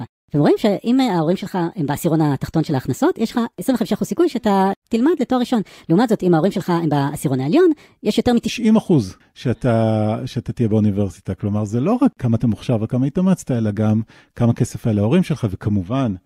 והם רואים שאם ההורים שלך הם בעשירון התחתון של ההכנסות, יש לך 25% סיכוי שאתה תלמד לתואר ראשון. לעומת זאת, אם ההורים שלך הם בעשירון העליון, יש יותר מ-90% שאתה, שאתה תהיה באוניברסיטה. כלומר, זה לא רק כמה אתה מוכשר וכמה התאמצת, אלא גם כמה כסף היה להורים שלך, וכמובן